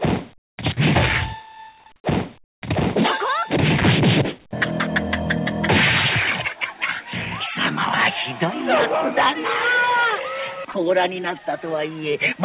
甲 羅になったとはいえ